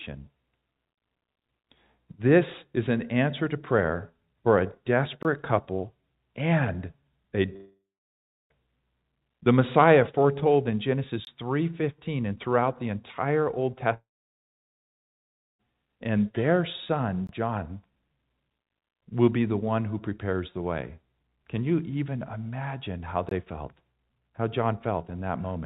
nation. This is an answer to prayer for a desperate couple and a The Messiah foretold in Genesis 3:15 and throughout the entire Old Testament and their son John will be the one who prepares the way. Can you even imagine how they felt? How John felt in that moment?